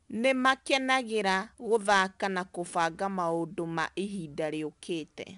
Nĩ maakenagĩra gũthaka na kũbanga maũndũ ma ihinda rĩũkĩte.